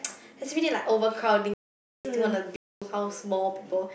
it's really like overcrowding still want to to house more people